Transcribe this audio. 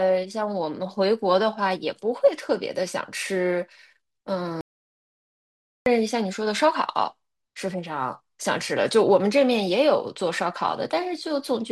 像我们回国的话，也不会特别的想吃，嗯，是像你说的烧烤是非常想吃的，就我们这面也有做烧烤的，但是就总